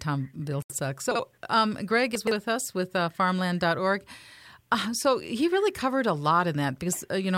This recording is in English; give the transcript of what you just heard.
Tom Vilsack. So um, Greg is with us with uh, farmland.org. Uh, so he really covered a lot in that because, uh, you